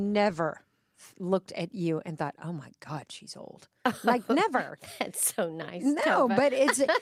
never looked at you and thought oh my god she's old like never that's so nice no Tova. but it's